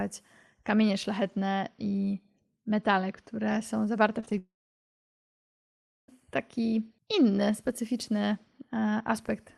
kamienie szlachetne i metale, które są zawarte w tej taki inny, specyficzny e, aspekt